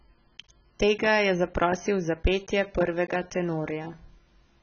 Tega je zaprosil za petje prvega tenorja.